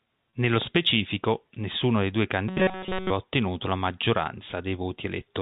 Nello specifico, nessuno dei due candidati aveva ottenuto la maggioranza dei voti